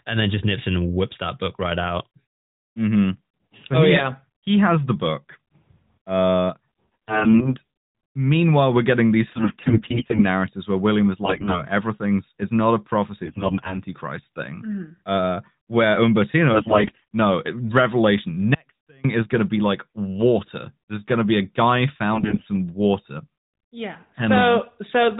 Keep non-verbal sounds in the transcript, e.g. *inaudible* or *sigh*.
*laughs* and then just nips in and whips that book right out. Mm-hmm. So oh he, yeah, he has the book, uh, and Meanwhile, we're getting these sort of competing narratives where William is like, no, everything's it's not a prophecy, it's not an antichrist thing. Mm. Uh, where Ubertino is like, no, revelation. is going to be like water. There's going to be a guy found in some water. Yeah. And so, the- so the